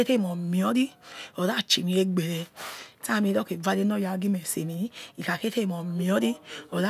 remor miori orachi mei egbere sti amiro kheka re nor regimeh simi ikhakhere emor miori